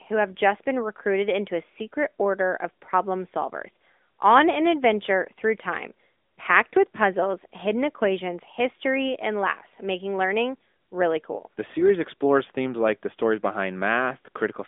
who have just been recruited into a secret order of problem solvers on an adventure through time, packed with puzzles, hidden equations, history, and laughs, making learning really cool. The series explores themes like the stories behind math, critical